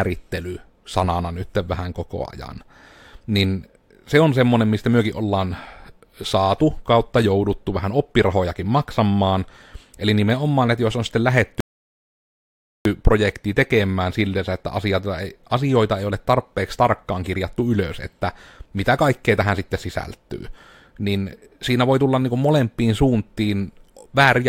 määrittely sanana nyt vähän koko ajan, niin se on semmoinen, mistä myökin ollaan saatu kautta jouduttu vähän oppirahojakin maksamaan – Eli nimenomaan, että jos on sitten lähetty projekti tekemään sille, että asioita ei, asioita ei ole tarpeeksi tarkkaan kirjattu ylös, että mitä kaikkea tähän sitten sisältyy, niin siinä voi tulla niin molempiin suuntiin vääriä